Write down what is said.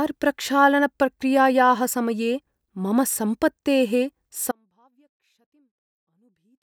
कार्प्रक्षालनप्रक्रियायाः समये मम सम्पत्तेः भीतः